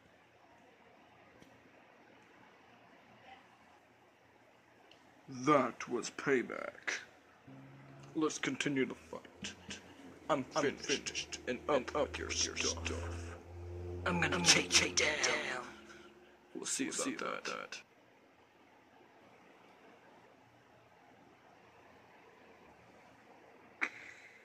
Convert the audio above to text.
That was payback. Let's continue the fight. I'm finished, and up with your stuff. I'm gonna take you down. We'll see about that.